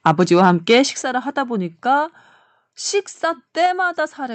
아버지와 함께 식사를 하다 보니까 식사 때마다 살에